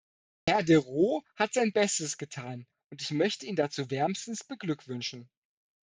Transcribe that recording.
Herr de Roo hat sein Bestes getan, und ich möchte ihn dazu wärmstens beglückwünschen.